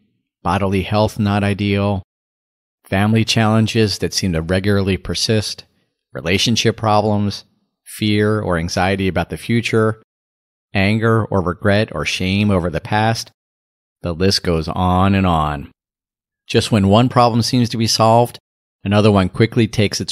bodily health not ideal, family challenges that seem to regularly persist, relationship problems, fear or anxiety about the future, anger or regret or shame over the past. The list goes on and on. Just when one problem seems to be solved, Another one quickly takes its